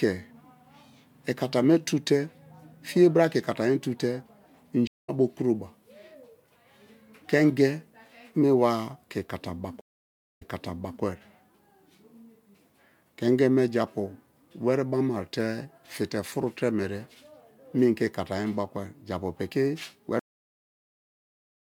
ke̱ ikata me tu te fiye bra ke̱ ikata me tu̱ te̱ injima bo kuroba. Kenge me̱ wake̱ ikata bakuwe. Kenge me japu̱ we̱re̱ bama te fite furu tire mere me i ke ikata me bakue japu piki